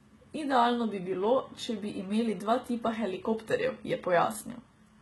Idealno bi bilo, če bi imeli dva tipa helikopterjev, je pojasnil.